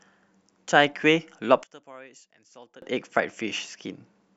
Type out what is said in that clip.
Chai Kueh Lobster Porridge and salted egg fried fish skin